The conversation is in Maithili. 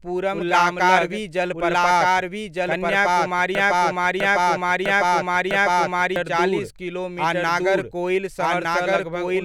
गाम लग उल्लाकार्वी जलप्रपात, कन्याकुमारी दूर आ नागरकोइल शहरसँ लगभग